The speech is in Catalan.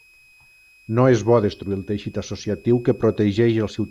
No és bo destruir el teixit associatiu que protegeix els